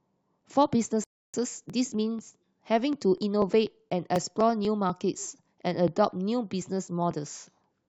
for businesses this means having to innovate and explore new markets and adopt new business models